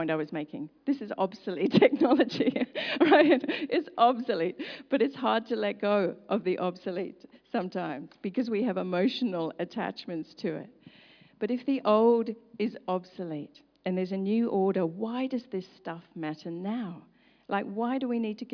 I was making. This is obsolete technology, right? It's obsolete, but it's hard to let go of the obsolete sometimes because we have emotional attachments to it. But if the old is obsolete and there's a new order, why does this stuff matter now? Like, why do we need to